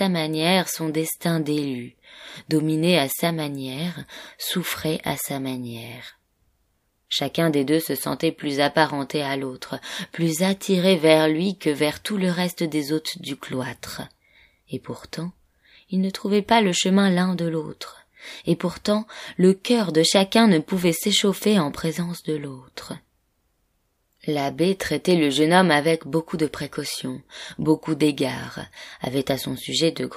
manière son destin d'élu, dominait à sa manière, souffrait à sa manière. Chacun des deux se sentait plus apparenté à l'autre, plus attiré vers lui que vers tout le reste des hôtes du cloître. Et pourtant, ils ne trouvaient pas le chemin l'un de l'autre, et pourtant le cœur de chacun ne pouvait s'échauffer en présence de l'autre. L'abbé traitait le jeune homme avec beaucoup de précautions, beaucoup d'égards, avait à son sujet de